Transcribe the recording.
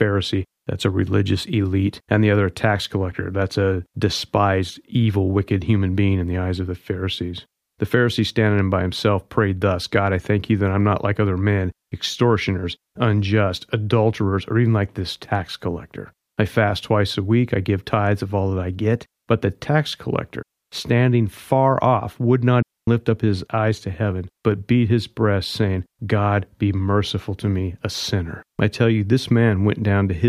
Pharisee, that's a religious elite. And the other, a tax collector. That's a despised, evil, wicked human being in the eyes of the Pharisees. The Pharisee standing him by himself prayed thus God, I thank you that I'm not like other men, extortioners, unjust, adulterers, or even like this tax collector. I fast twice a week. I give tithes of all that I get. But the tax collector, standing far off, would not lift up his eyes to heaven, but beat his breast, saying, God, be merciful to me, a sinner. I tell you, this man went down to his